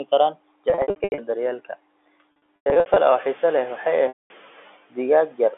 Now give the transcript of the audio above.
karaan jacaylka iyo daryeelka. Sheeko kale oo xiiso leh waxay digaag yar